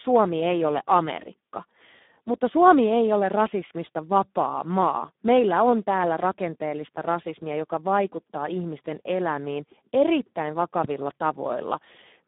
Suomi ei ole Amerikka. Mutta Suomi ei ole rasismista vapaa maa. Meillä on täällä rakenteellista rasismia, joka vaikuttaa ihmisten elämiin erittäin vakavilla tavoilla.